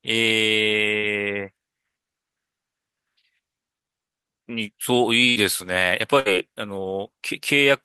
ええに、そう、いいですね。やっぱり、あの、け契約